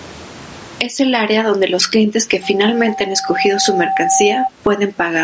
Es el área donde los clientes que finalmente han escogido su mercancía, pueden pagarla.